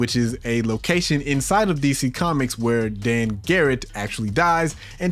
which is a location inside of DC Comics where Dan Garrett actually dies and